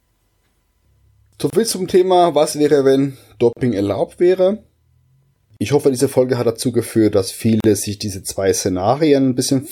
So viel zum Thema, was wäre, wenn Doping erlaubt wäre. Ich hoffe, diese Folge hat dazu geführt, dass viele sich diese zwei Szenarien ein bisschen